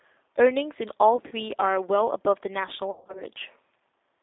earnings in all three are well above the national average